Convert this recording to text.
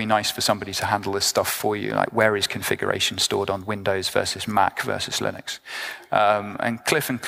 be nice for somebody to handle this stuff for you, like where is configuration stored on Windows versus Mac versus Linux. Um, and Cliff and